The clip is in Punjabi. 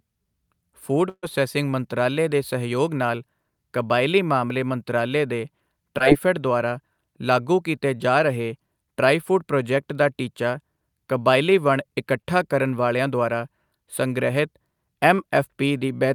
ਫੂਡ ਪ੍ਰੋਸੈੱਸਿੰਗ ਮੰਤਰਾਲੇ ਦੇ ਸਹਿਯੋਗ ਨਾਲ ਕਬਾਇਲੀ ਮਾਮਲੇ ਮੰਤਰਾਲੇ ਦੇ ਟ੍ਰਾਈਫੈੱਡ ਦੁਆਰਾ ਲਾਗੂ ਕੀਤੇ ਜਾ ਰਹੇ ਟ੍ਰਾਈਫ਼ੂਡ ਪ੍ਰੋਜੈਕਟ ਦਾ ਟੀਚਾ ਕਬਾਇਲੀ ਵਣ ਇਕੱਠਾ ਕਰਨ ਵਾਲਿਆਂ ਦੁਆਰਾ ਸੰਗ੍ਰਹਿਤ ਐੱਮਐੱਫ਼ਪੀ ਦੀ